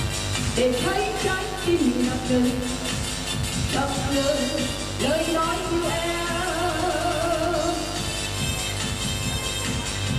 để thấy trái tim mình ngập ngừng đập ngừng lời nói